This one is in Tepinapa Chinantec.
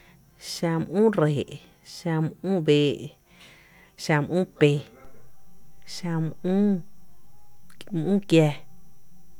xa my üü ree’, xa my üü bee’, xa mý üü pee, xa mÿ üü kiáá jää my